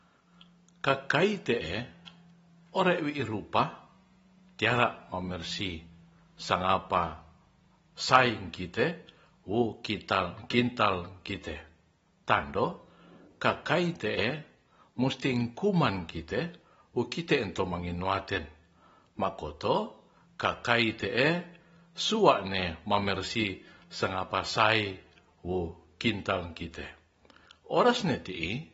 Takai te'e ore wi i rupa tiara m. amersih sangapa saing kite wu kital kintal kite tando kakai te'e musti kuman kite owu kite en tomangenoaten makoto kakai te'e sua'ne mamersih sengapa sai wo kintal kite ores ne ti'i